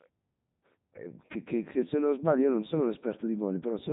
Ehm, che che che se non sbaglio io non sono un esperto di volley, però se non